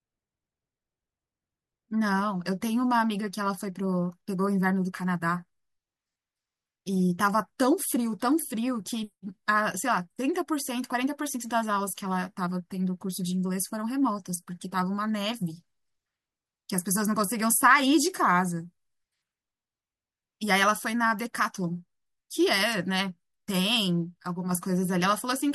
Não, eu tenho uma amiga que ela foi pro, pegou o inverno do Canadá. E tava tão frio, tão frio, que, ah, sei lá, trinta por cento, quarenta por cento das aulas que ela tava tendo curso de inglês foram remotas, porque tava uma neve, que as pessoas não conseguiam sair de casa. E aí ela foi na Decathlon, que é, né, tem algumas coisas ali. Ela falou assim,